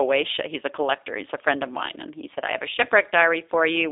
Croatia. He's a collector, he's a friend of mine. And he said, I have a shipwreck diary for you. Would